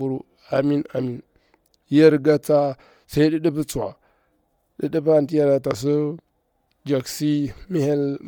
ru amin amin, yar ga tsa sai didipa tsuwa mi hyel ƙi